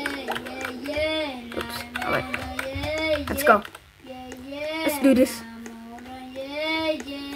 yeah, yeah, Oops. All right. Let's go. Let's do this.